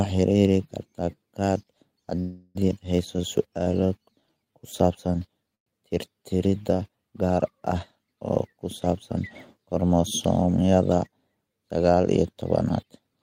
xiriiri kartaa GARD haddii aad hayso su'aalo ku saabsan tirtirid gaar ah oo ku saabsan koromosoomyada sagaal iyo tobnaad .